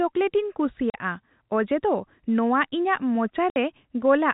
chocolate ᱤᱧ ᱠᱩᱥᱤᱭᱟᱜᱼᱟ ᱚᱡᱮᱫᱚ ᱱᱚᱶᱟ ᱤᱧᱟᱹᱜ ᱢᱚᱪᱟᱨᱮ ᱜᱚᱞᱟᱜᱼᱟ